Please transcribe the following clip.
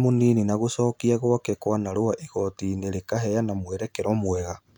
mũnini na gũcogiq gwakekwanarua igotinĩ iraheana mũrerero mega.